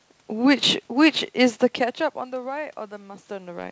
which which is the ketchup on the right or the mustard on the right